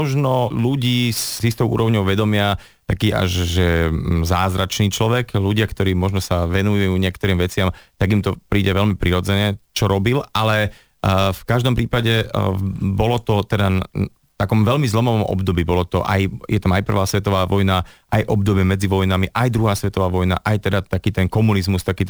možno ľudí s istou úrovňou vedomia taký až že mm, zázračný človek, ľudia, ktorí možno sa venujú niektorým veciam, tak im to príde veľmi prirodzene, čo robil, ale e, v každom prípade bolo to teda takom veľmi zlomovom období. Bolo to aj, je tam aj prvá svetová vojna, aj obdobie medzi vojnami, aj druhá svetová vojna, aj teda taký ten komunizmus, taký